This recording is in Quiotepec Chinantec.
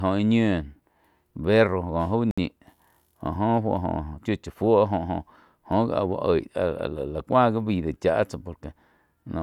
oh íh ñiu berro koh jau ñi jo-jo fuo chiu cha fuo jóh-jóh, joh gi áh uh oig áh la cuáh gi vida chá tsá por que noh